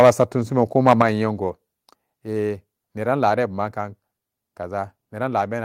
satunsin ko ma'ama a yengo eh neran lare buman kan kazu neran